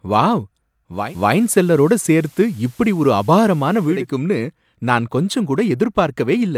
Wow! Wine செல்லரோட சேர்த்து இப்படி ஒரு அபாரமான வீடு கிடைக்கும்னு நான் கொஞ்சம் கூட எதிர்பார்க்கவே இல்லை.